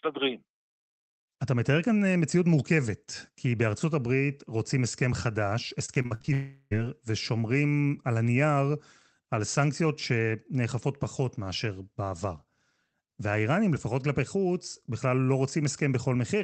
מסתדרים. אתה מתאר כאן אה, מציאות מורכבת, כי בארצות הברית רוצים הסכם חדש, הסכם מקיף יותר, ושומרים על הנייר על סנקציות שנאכפות פחות מאשר בעבר. והאיראנים, לפחות כלפי חוץ, בכלל לא רוצים הסכם בכל מחיר,